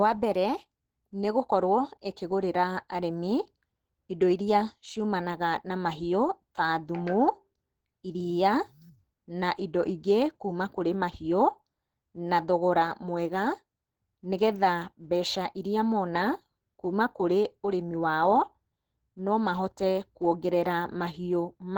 Wambere nĩgũkorwo ĩkĩgũrĩra arĩmi indo iria ciumanaga na mahiũ ta thumu, iria na indo ingĩ kuma kũrĩ mahiũ na thogora mwega, nĩgetha mbeca iria mona kuma kũrĩ ũrĩmi wao nomahote kũongerera mahiũ